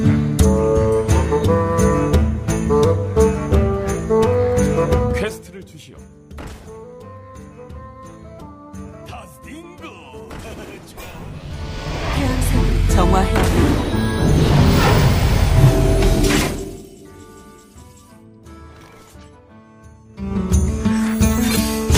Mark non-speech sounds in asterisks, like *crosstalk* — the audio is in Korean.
주시오. 타스팅고! *laughs* 태양성 정화해